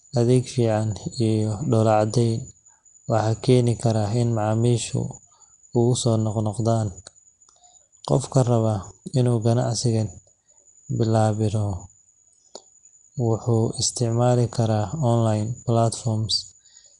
adeeg fiican iyo dhoola-caddeyn waxay keeni karaan in macaamiishu kugu soo noqnoqdaan. Qofka raba inuu ganacsigan ballaariyo wuxuu isticmaali karaa online platforms